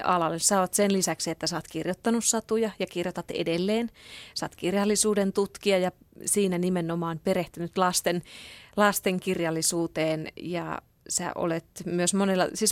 alalle? Sä oot sen lisäksi, että sä oot kirjoittanut satuja ja kirjoitat edelleen. Sä oot kirjallisuuden tutkija ja siinä nimenomaan perehtynyt lasten, lasten kirjallisuuteen ja sä olet myös monella, siis